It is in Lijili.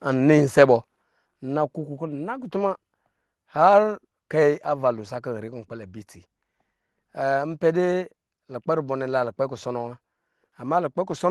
nnisɛ bɔ nna kuku kɔ nnakutu ma harna kayi ava lo lesi sakɔ nri kɔ nkpɛlɛ bɛn itsi na npɛ de lukpɛ rubɔ nɛ la lukpɛ kusɔnɔ wa amɛ lukpɛ kusɔnɔ